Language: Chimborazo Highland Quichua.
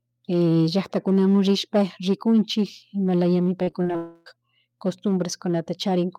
llacktakunamun rishpa rikunchik imalami paykunapak costumbreskunata charinkuna